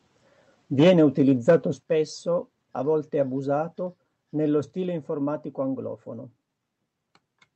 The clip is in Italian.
Viene utilizzato spesso (a volte abusato) nello stile informatico anglofono.